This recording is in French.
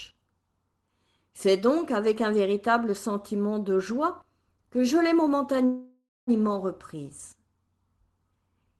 C'est donc avec un véritable sentiment de joie que je l'ai momentanément reprise.